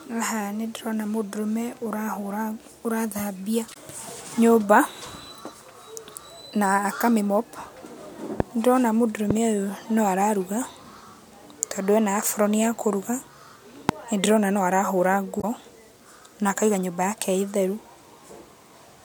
Haha nĩndĩrona mũndũrũme ũrahũra ũrathambia nyũmba, na akamĩ mop. Nĩndĩrona mũndũrũme ũyũ no araruga, tondũ ena aburoni ya kũruga. Nĩndĩrona no arahũra nguo, na akaiga nyũmba yake ĩtheru.